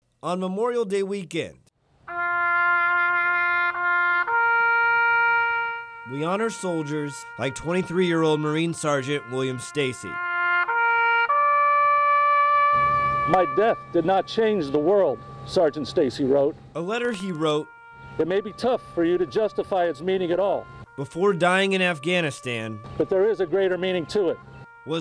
On Memorial Day weekend, we honor soldiers like 23 year old Marine Sergeant William Stacy. My death did not change the world, Sergeant Stacy wrote. A letter he wrote. It may be tough for you to justify its meaning at all before dying in Afghanistan. But there is a greater meaning to it. Was